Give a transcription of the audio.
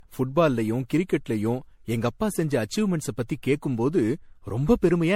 ஃபுட்பால்லயும் கிரிக்கெட்லயும் எங்கப்பா செஞ்ச அச்சீவ்மென்ட்ஸ பத்தி கேட்கும் போது ரொம்ப பெருமையா